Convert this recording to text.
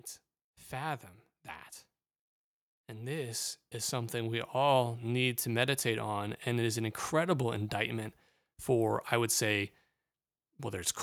fathom that. And this is something we all need to meditate on. And it is an incredible indictment for, I would say, whether it's